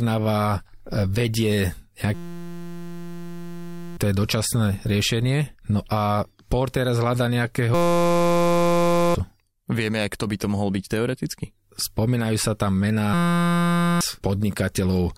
Trnava e, vedie nejaký to je dočasné riešenie, no a Por teraz hľadá nejakého kupcu. Vieme aj, kto by to mohol byť teoreticky? Spomínajú sa tam mená trebárs podnikateľov